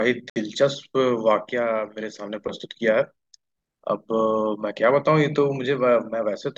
ही दिलचस्प वाकया मेरे सामने प्रस्तुत किया है अब अ, मैं क्या बताऊं ये तो मुझे वै- मैं वैसे